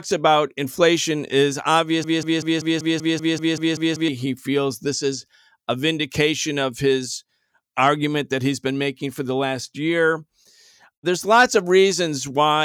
about inflation is obviously He feels this is a vindication of his argument that he's been making for the last year there's lots of reasons why,